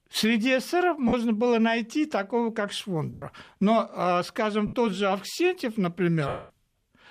Среди эсеров можно было найти такого, как Швондера. Но, а, скажем, тот же Авксентьев, например,